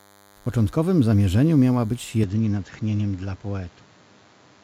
W początkowym zamierzeniu miała być jedynie natchnieniem dla poetów,